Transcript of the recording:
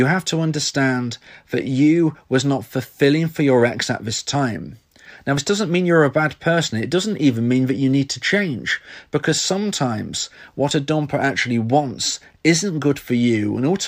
have to understand that you was not fulfilling for your ex at this time. Now, this doesn't mean you're a bad person. It doesn't even mean that you need to change, because sometimes what a dumper actually wants isn't good for you and ultimately